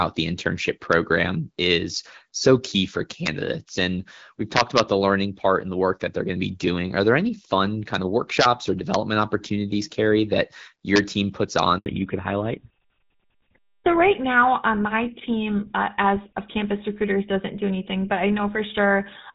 the internship program is so key for candidates. And we've talked about the learning part and the work that they're going to be doing. Are there any fun kind of workshops or development opportunities, Carrie, that your team puts on that you could highlight? So right now, uh, my team uh, as of campus recruiters doesn't do anything, but I know for sure